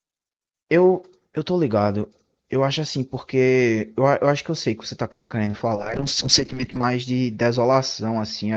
Eu, eu tô ligado. Eu acho assim, porque eu, a- eu acho que eu sei o que você tá querendo falar. Era um, s- um sentimento mais de desolação, assim,